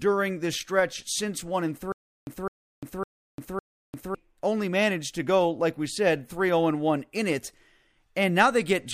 during this stretch since one and three only managed to go, like we said, 3 0 1 in it. And now they get